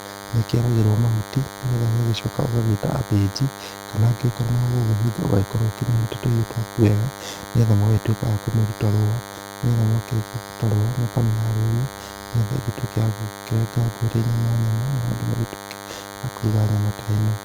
nĩkĩyaragĩrwo mahũtĩ nĩgetha ũgũgagĩcoka gũĩtwa athĩnjĩ. Kana agĩkorwo nĩwe ũgũgĩthĩnja ũgagĩkorwo ũnorete tũhĩũ twaku wega, nĩgetha mũgagĩtũĩka akũmĩrũta rũwa. Nĩgetha mwakerekĩa kũrũta rũwa mũkameharerĩa, nĩgetha ĩgagĩtũĩka ya gũkĩregagwo ĩrĩ nyama nyama. Nao andũ magĩtũĩkĩ akũrũga nyama ta ĩno.